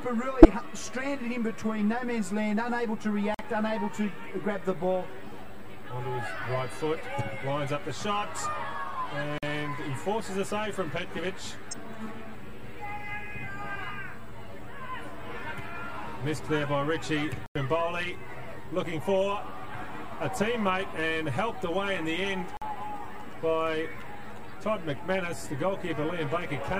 really stranded in between, no man's land, unable to react, unable to grab the ball onto his right foot, lines up the shot, and he forces a save from Petkovic. Missed there by Richie Trimboli, looking for a teammate and helped away in the end by Todd McManus. The goalkeeper, Liam Baker, came